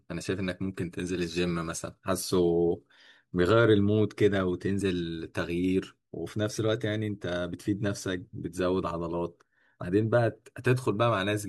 انا شايف انك ممكن تنزل الجيم مثلا حاسه بيغير المود كده وتنزل تغيير وفي نفس الوقت يعني انت بتفيد نفسك بتزود عضلات بعدين بقى ت- هتدخل بقى مع ناس